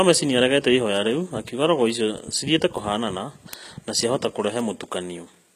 Messi nĩaregire ihoya rĩu akiuga rogo icio cithiĩte kũhanana na ciahota kũrehe mũtukanio